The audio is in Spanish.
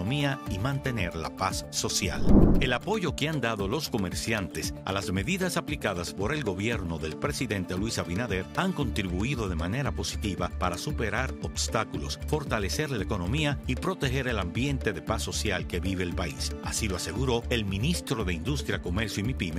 economía y mantener la paz social. El apoyo que han dado los comerciantes a las medidas aplicadas por el gobierno del presidente Luis Abinader han contribuido de manera positiva para superar obstáculos, fortalecer la economía y proteger el ambiente de paz social que vive el país. Así lo aseguró el ministro de Industria, Comercio y MIPIMES,